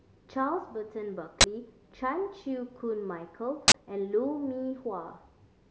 Charles Burton Buckley Chan Chew Koon Michael and Lou Mee Wah